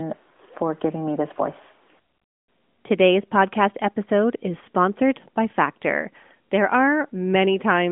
for giving me this voice. Today's podcast episode is sponsored by Factor. There are many times